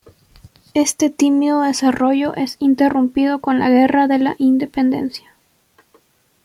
Este tímido desarrollo es interrumpido con la Guerra de la Independencia.